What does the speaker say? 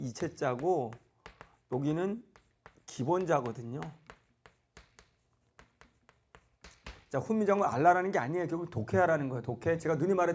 이체자고 여기는 기본자거든요. 자, 훈미정은 알라라는 게 아니에요. 결국 독해하라는 거예요. 독해. 제가 눈이